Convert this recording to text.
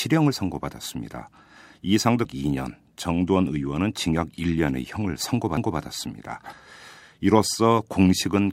실형을 선고받았습니다. 이상득 2년, 정두원 의원은 징역 1년의 형을 선고받았습니다. 이로써 공식은